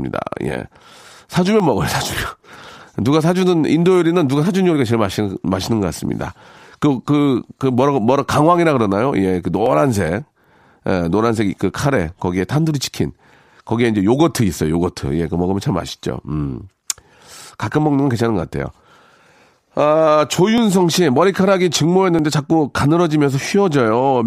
예. 사주면 먹어요, 사주면. 누가 사주는 인도 요리는 누가 사준 요리가 제일 맛있는, 맛있는 것 같습니다. 그, 그, 그 뭐라고, 뭐라 강황이라 그러나요? 예, 그 노란색. 예, 노란색 그 카레, 거기에 탄두리 치킨. 거기에 이제 요거트 있어요, 요거트. 예, 그 먹으면 참 맛있죠. 음. 가끔 먹는 건 괜찮은 것 같아요. 아, 조윤성 씨, 머리카락이 증모였는데 자꾸 가늘어지면서 휘어져요.